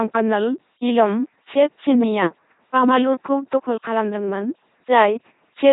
नेयतलंकनल इलम सेट चेन्निआ पामालुरखौ दख'ल खालामदोंमोन, जाय